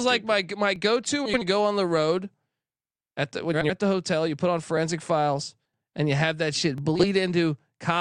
stupid. like my my go to when you go on the road. At the, when you're at the hotel, you put on Forensic Files and you have that shit bleed into